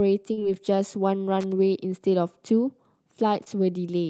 operating with just one runway instead of two flights were delayed